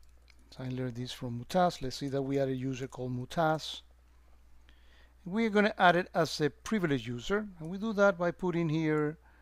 I learned this from Mutas. Let's see that we had a user called Mutas. We're going to add it as a privileged user and we do that by putting here